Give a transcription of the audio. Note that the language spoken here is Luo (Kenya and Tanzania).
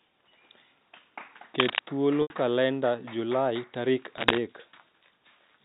ket thuolo kalenda Julai tarik adek